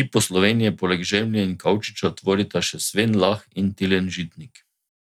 Ekipo Slovenije poleg Žemlje in Kavčiča tvorita še Sven Lah in Tilen Žitnik.